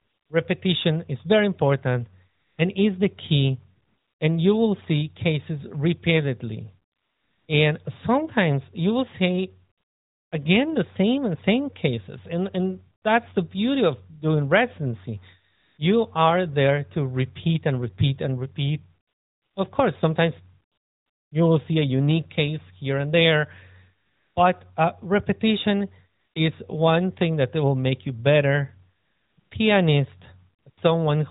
repetition is very important and is the key and you will see cases repeatedly. And sometimes you will see again the same and same cases and and that's the beauty of doing residency you are there to repeat and repeat and repeat of course sometimes you will see a unique case here and there but uh, repetition is one thing that will make you better pianist someone